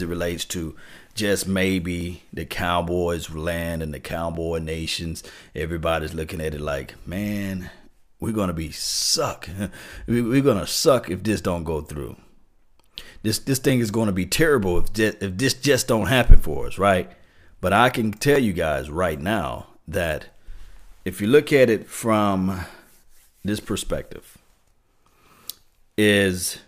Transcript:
it relates to just maybe the Cowboys land and the Cowboy nations. Everybody's looking at it like, man, we're gonna be suck. We're gonna suck if this don't go through. This this thing is going to be terrible if just, if this just don't happen for us, right? But I can tell you guys right now that if you look at it from this perspective is